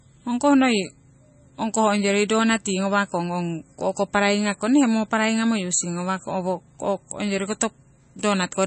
ongkoh noi ongyori donat ngawakong ong o'ko paraying ngakong nehe ong moo paraying ngamo using ngawakong ongyori koto donat ko